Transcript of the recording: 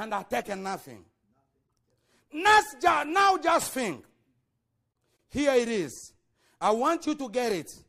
and are taking nothing. Now just think. Here it is. I want you to get it.